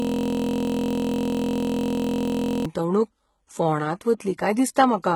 गुंतवणूक फोंडांत वतली काय दिसता म्हाका.